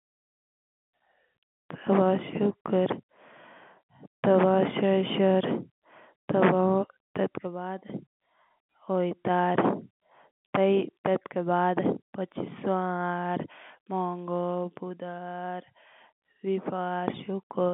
शोइशर, ओइतर।